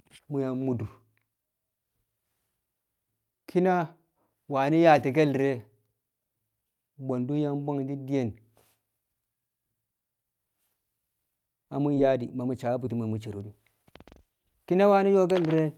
mu̱ yang muk dur, ki̱na wani yaati di̱re̱ bwe̱ndu̱ yang bwangshi̱ diyen na mu̱ yaa di̱ ma mu̱ sabbu̱ti̱ ma mu̱ cero de̱ ki̱na wani̱ yo̱o̱ke̱l di̱re̱